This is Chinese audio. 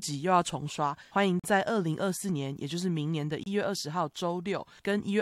及又要重刷，欢迎在二零二四年，也就是明年的一月二十号周六跟一月